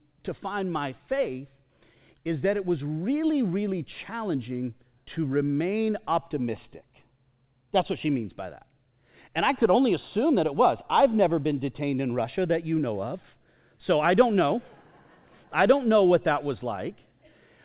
to find my faith, is that it was really, really challenging to remain optimistic. That's what she means by that. And I could only assume that it was. I've never been detained in Russia that you know of, so I don't know. I don't know what that was like,